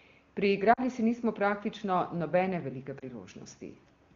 Priigrali si nismo praktično nobene velike priložnosti.